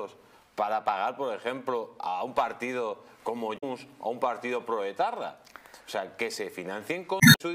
para pagar, por ejemplo, a un partido como Junts o a un partido proetarra? O sea, que se financien con su